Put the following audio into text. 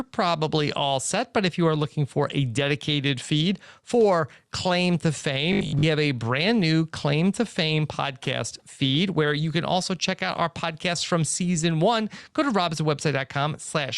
probably all set. But if you are looking for a dedicated feed for Claim to Fame, we have a brand new Claim to Fame podcast feed where you can also check out our podcast from season one. Go to robhasawebsite.com slash